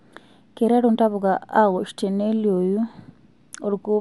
Keiteru ntapuka aaosh tenelioi olkulup